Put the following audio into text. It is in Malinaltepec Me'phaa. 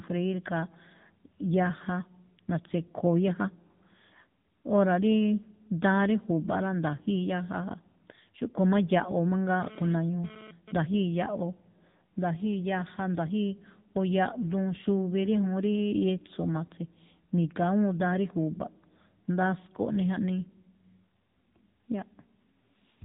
freír khaa yaja, na̱tse̱kho̱o̱ yaja. Óra̱ ríí, daan rí ju̱ba̱ꞌ rá, nda̱jíi yaja ja, xúꞌkho̱ má yaꞌwo̱ mangaa a̱ꞌkho̱ na̱ñu̱u̱, nda̱jíi ya̱ꞌwo̱, nda̱jíi yaja nda̱jíi o yaꞌduun xuvi riáajuun ríí etso̱ ma̱tse̱, mi̱ga̱ awúun daan rí ju̱ba̱ꞌ, ndasꞌko̱ꞌ ꞌne jaꞌnii.